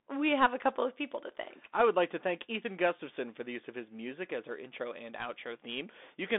We have a couple of people to thank. I would like to thank Ethan Gustafson for the use of his music as our intro and outro theme. You can